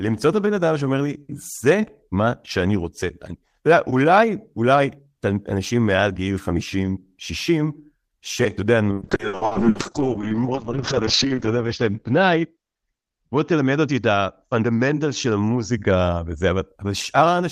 למצוא את הבן אדם שאומר לי, זה מה שאני רוצה. אני, אולי, אולי אנשים מעל גיל 50-60, שאתה יודע, הם כאלה נורא אוהבים לחקור וללמוד דברים חדשים, אתה יודע, ויש להם פנאי, בוא תלמד אותי את הפונדמנטל של המוזיקה וזה, אבל, אבל שאר האנשים,